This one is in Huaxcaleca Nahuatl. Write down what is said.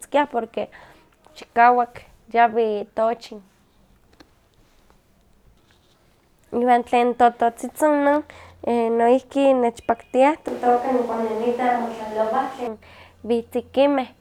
porque chikawak yawi tochin. Iwan tlen tototzitzin inon e- noihki nechpaktiah totoka nikoninmitta motlalowah tlen witzikimeh,